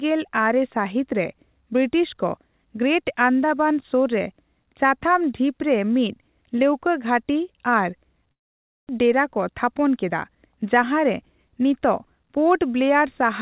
ᱜᱮᱞ ᱟᱨᱮ ᱥᱟᱦᱤᱛᱨᱮ, ᱵᱨᱤᱴᱤᱥ ᱠᱚ ᱜᱨᱮᱴ ᱟᱱᱫᱟᱢᱟᱱ ᱥᱳᱨ ᱨᱮ ᱪᱟᱛᱷᱟᱢ ᱰᱷᱤᱯᱨᱮ ᱢᱤᱫ ᱞᱟᱹᱣᱠᱟᱹ ᱜᱷᱟᱹᱴᱤ ᱟᱨ ᱰᱮᱨᱟ ᱠᱚ ᱛᱷᱟᱯᱚᱱ ᱠᱮᱫᱟ, ᱡᱟᱦᱟᱸᱨᱮ ᱱᱤᱛ ᱯᱳᱨᱴ ᱵᱞᱮᱭᱟᱨ ᱥᱟᱦᱟᱨ